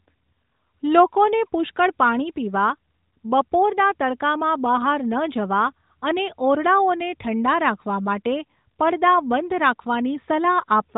લોકોને પુષ્કળ પાણી પીવા, બપોરના તડકામાં બહાર ન જવા અને ઓરડાઓને ઠંડા રાખવા માટે પડદા બંધ રાખવાની સલાહ